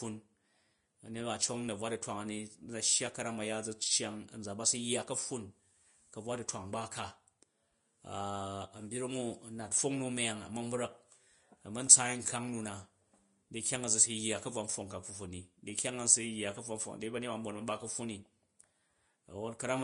ba̱nyet ba a̱ cong na̱bvna du̱twang ani zu na shya ka̱ram a̱ya u cyang nzan ba su yya ka̱pffun ka̱bvwa du̱twang nbaka anbyring u a̱ nat pfong nu myang a man brak a̱ ma̱n tsaai nkkang nuna, di kyang azu su yya ka̱bvwa npfong ka kapffun ni, di kyang a u̱su yya ka̱bvwa pfong, di ba̱ryet ba n mon ba̱n ba ka̱pffun ni, a̱won ka̱ram